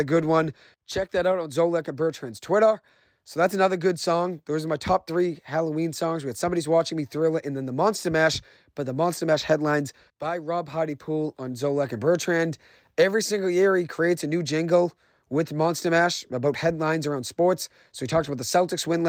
good one. Check that out on Zolak at Bertrand's Twitter. So that's another good song. Those are my top three Halloween songs. We had Somebody's Watching Me Thriller and then the Monster Mash, but the Monster Mash headlines by Rob Hardy Pool on Zolak and Bertrand. Every single year he creates a new jingle with Monster Mash about headlines around sports. So he talked about the Celtics win